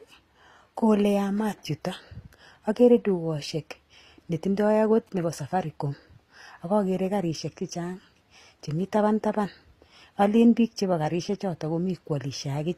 ko ole yamaat yutok. Agere dukoshek netindoi agot nebo Safaricom. Ak ogere garishek chechang' chemi taban taban. Olen biik chepo garishekchoto komii ko alisiei